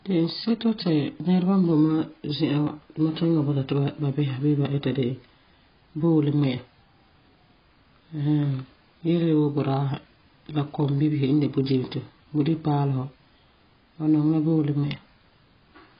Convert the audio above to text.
De'enseto ti nɛreba n boi mam zi'an wa bɔta ti ba bisera de la boole ŋmi'a ɛɛn hɛɛn. Yele yele wuu budaasi la kɔmbibesi n de budibito. Budibipaalesi wa ba nɔŋe la boole ŋmi'a.